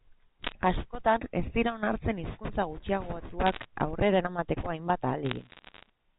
Askotan ez dira onartzen hizkuntza gutxiagotuak aurrera eramateko hainbat ahalegin.